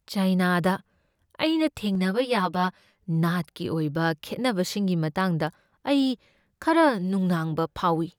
ꯆꯥꯏꯅꯥꯗ ꯑꯩꯅ ꯊꯦꯡꯅꯕ ꯌꯥꯕ ꯅꯥꯠꯀꯤ ꯑꯣꯏꯕ ꯈꯦꯠꯅꯕꯁꯤꯡꯒꯤ ꯃꯇꯥꯡꯗ ꯑꯩ ꯈꯔ ꯅꯨꯡꯅꯥꯡꯕ ꯐꯥꯎꯏ꯫